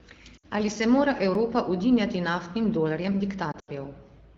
Ali se mora Evropa udinjati naftnim dolarjem diktatorjev?